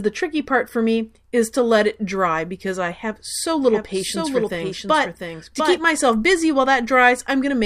the tricky part for me is to let it dry because I have so little patience for things. But to keep myself busy while that dries, I'm going to